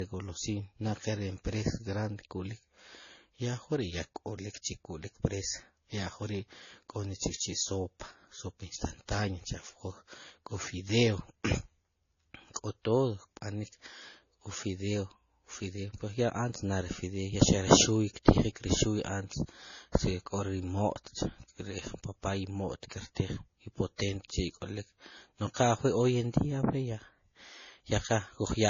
ri golosina, nada ri empresas grandes ku'lik, ya ajk'ori' ya k'olok chik kulik wre', por eso k'olok chi'chi sopa, sopa instantánea cha', k'o fideos, k'o todo kb'anik, k'o fideos, fideos pues, antes nada re fideos, ya xa xere ri xuuy ktiijik, ri xuy antes, k'o ri imo't kchi' rin papá imo't kirtiij, i potente k'chi i k'olik, nu qee ajwi', ya qe kuj